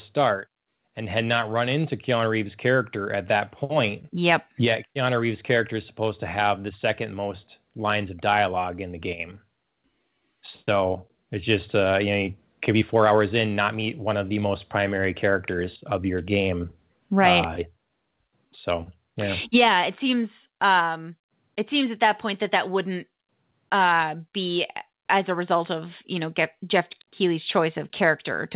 start and had not run into Keanu Reeves' character at that point. Yep. Yet Keanu Reeves' character is supposed to have the second most lines of dialogue in the game. So it's just, uh, you know, you could be four hours in, not meet one of the most primary characters of your game. Right. Uh, so yeah. Yeah. It seems, um, it seems at that point that that wouldn't uh, be as a result of, you know, Geoff Keighley's choice of character to